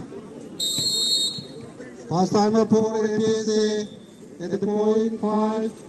First time for MPSC at point five